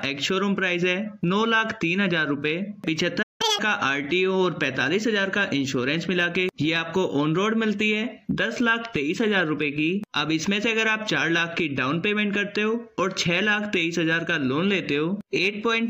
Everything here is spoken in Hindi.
एक्स शोरूम प्राइस है नौ लाख तीन हजार रूपए पिछहत्तर हजार का आरटीओ और पैतालीस हजार का इंश्योरेंस मिला के ये आपको ऑन रोड मिलती है दस लाख तेईस हजार रूपए की अब इसमें से अगर आप चार लाख की डाउन पेमेंट करते हो और छह लाख तेईस हजार का लोन लेते हो एट पॉइंट